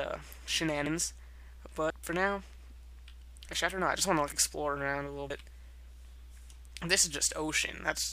uh, shenanigans. But for now, actually, I don't know. I just want to like, explore around a little bit. This is just ocean. That's